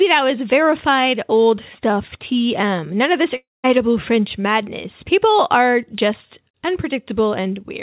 that was verified old stuff TM. None of this excitable French madness. People are just unpredictable and